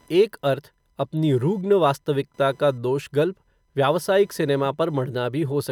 एक अर्थ, अपनी रुग्ण वास्तविकता का दोष गल्प, व्यावसायिक सिनेमा पर मढ़ना भी हो